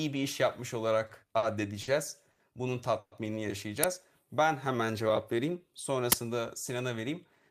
iyi bir iş yapmış olarak addedeceğiz. Bunun tatminini yaşayacağız. Ben hemen cevap vereyim. Sonrasında Sinan'a vereyim.